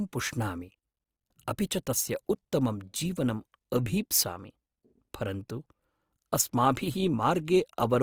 पुष्णामि। अपि च तस्य उत्तमं जीवनं अभीप्सामि, परन्तु अस्माभिः मार्गे